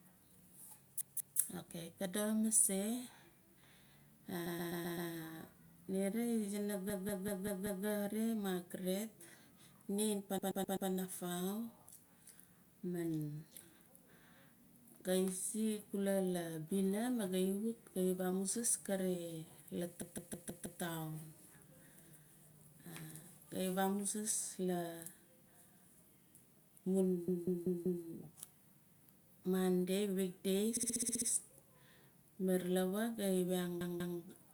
Ok ka doxo mase ni xare izan nagu magereth ni itan panafau maan ga izi kula labina ma gai wut gai vamuzzaz kare la tain gai vamuzzaz la mun monday weekdays maar lawa ga wan